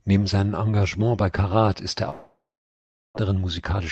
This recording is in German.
Neben seinem Engagement bei Karat ist er anderen musikalischen